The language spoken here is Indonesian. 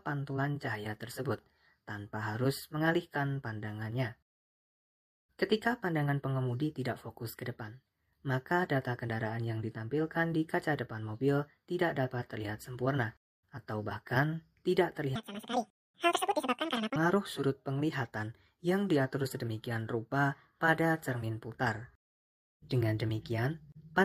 pantulan cahaya tersebut tanpa harus mengalihkan pandangannya. Ketika pandangan pengemudi tidak fokus ke depan, maka data kendaraan yang ditampilkan di kaca depan mobil tidak dapat terlihat sempurna atau bahkan tidak terlihat sama sekali. Hal tersebut disebabkan karena pengaruh sudut penglihatan yang diatur sedemikian rupa pada cermin putar. Dengan demikian,